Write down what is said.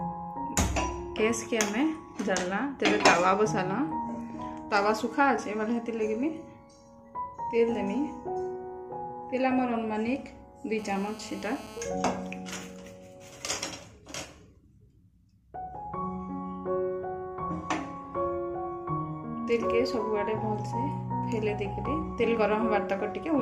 gas के आम जलना तेरे तवा बसाला तवा सुखा अच्छे बोले हेती लगे भी तेल देमी तेल आम अनुमानिक दुई चामच सेटा তেলকে সবুড়ে ভালসে ফেলে দেখে তেল গরম হবার তক টিকে